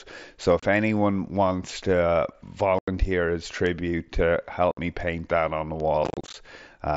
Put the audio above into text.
So if anyone wants to volunteer as tribute to help me paint that on the walls,